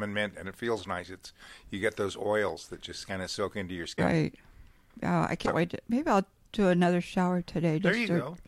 mint, and it feels nice. It's you get those oils that just kind of soak into your skin. Right. Oh, I can't so, wait. To, maybe I'll do another shower today. Just there you to, go.